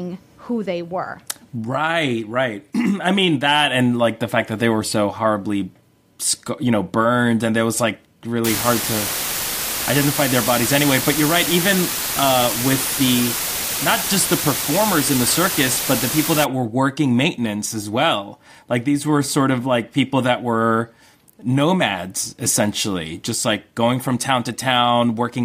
who they were right right i mean that and like the fact that they were so horribly you know burned and it was like really hard to identify their bodies anyway but you're right even uh, with the not just the performers in the circus, but the people that were working maintenance as well. Like these were sort of like people that were nomads essentially, just like going from town to town, working